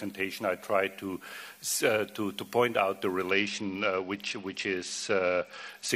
presentation, I try to uh, to, to, point out the relation uh, which which is uh,